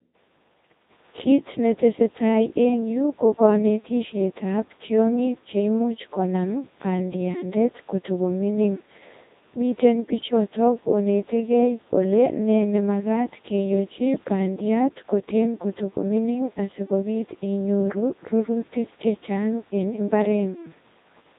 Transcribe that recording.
Kit ne tesetai en yu ko kanetisyetab, tiongik che imuch konam bandiandet ko tago mining. Miten bichoto konetegei kole nemagat koyochi bandiat koten kotago mining asigopit inyoru rurutik che chang en imbarengung.